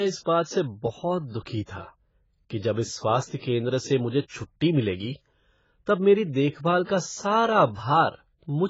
इस बात से बहुत दुखी हूँ कि जब इस स्वास्थ्य केंद्र से मुझे छुट्टी मिलेगी तब मेरी देखभाल का सारा भार मुझ